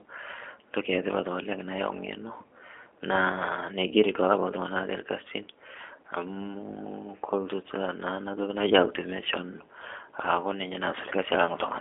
ntoki etipat oleng' nayau ng'eno naa naigerie abaki duake ltung'ana atee lkazin amu koltutaa naa ana tokii najii automation aaku ninye naaz lkazi alang' ltung'ana